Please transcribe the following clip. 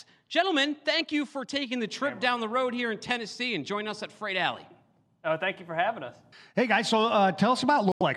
Gentlemen, thank you for taking the trip down the road here in Tennessee and join us at Freight Alley. Oh, thank you for having us. Hey guys, so uh, tell us about LoadFlex.